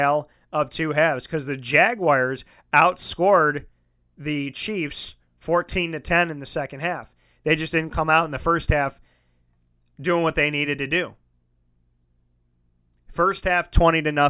tale of two halves because the Jaguars outscored the Chiefs 14 to 10 in the second half. They just didn't come out in the first half doing what they needed to do. First half 20 to nothing